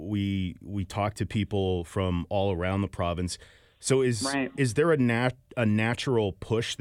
we we talk to people from all around the province. So is right. is there a nat- a natural push